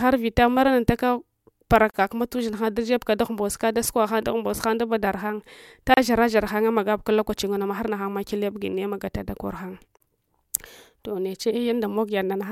har vita maranuntaka paraka kumma tushingha dajebka daghunibos ka dasukogha hang daghumbos hang dabadar hang vita dsharadshara hang magabuka unlokachi nganuma har naghanma kilya bugin nemagata dakor hang toh neche inunds mogiy ad nda